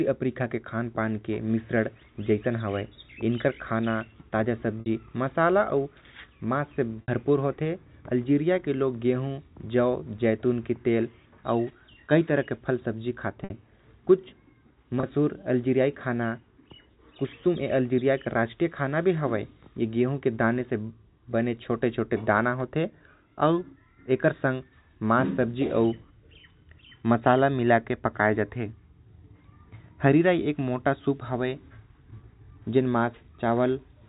अफ्रीका के खान-पान के मिश्रण होथे। इनकर खाना सब्जी मांस अउ मसाला से भरपूर होथे। एमन गेहूं, जौ अउ जैतून के तेल, फल सब भी खाथे। हरीरा सूप लोग मन यहा पिथे अउ कुशतुम ए अल्जीरिया यहा के राष्ट्रीय खाना हवे।